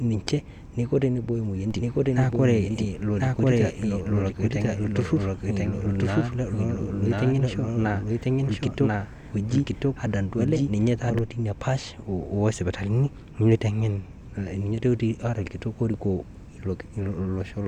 ninche teneibooyo imoyiarritin naaku koree ilo tururr naa oitengenisho naa irkitok oji Aden Duale ninye taata otii ina paash oo sipitalini oitengen, ninye taata otii ora ilkitok orikoo losho